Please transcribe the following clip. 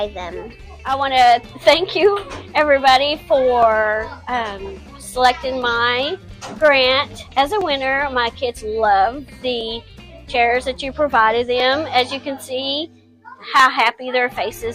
them. I want to thank you everybody for um, selecting my grant as a winner. My kids love the chairs that you provided them. As you can see how happy their faces